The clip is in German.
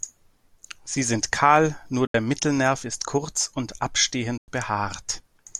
Sie sind kahl, nur der Mittelnerv ist kurz und abstehend behaart.